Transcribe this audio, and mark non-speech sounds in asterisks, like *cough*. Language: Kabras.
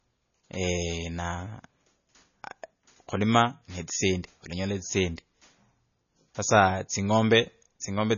*hesitation* na khulima netsisendi olanyola tsisendi sasa tsing’ombe tsino